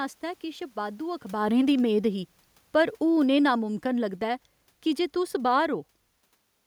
आस्तै किश बाद्धू अखबारें दी मेद ही, पर हून एह् नामुमकन लगदा ऐ की जे तुस बाह्‌र ओ।